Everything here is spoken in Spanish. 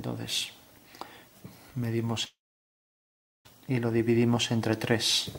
Entonces, medimos y lo dividimos entre tres.